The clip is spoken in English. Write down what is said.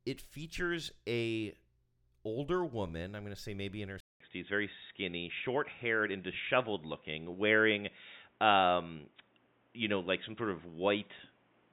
it features a older woman i'm going to say maybe in her 60s very skinny short haired and disheveled looking wearing um, you know like some sort of white